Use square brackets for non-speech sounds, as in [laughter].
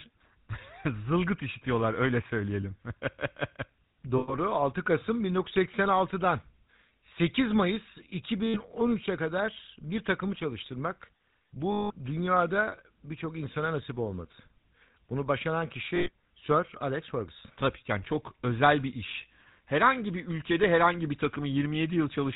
[laughs] zılgıt işitiyorlar öyle söyleyelim. [laughs] Doğru 6 Kasım 1986'dan 8 Mayıs 2013'e kadar bir takımı çalıştırmak bu dünyada birçok insana nasip olmadı. Bunu başaran kişi Sir Alex Ferguson. Tabii yani çok özel bir iş herhangi bir ülkede herhangi bir takımı 27 yıl